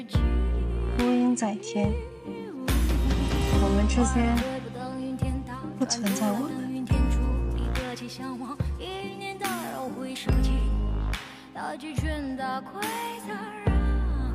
孤鹰在天。我们之间不存在我们。